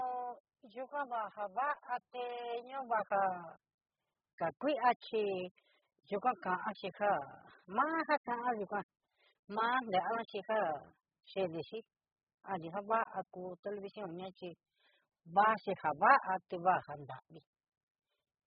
Koo yukan va'a java té ñion vaja, kakui yukan kanxhi já ma'anja, kanxhi kua ma'a liandaxhi ja chedexhi anri kava kú television ñaxhi va'a xhi java'a té, vajan nraví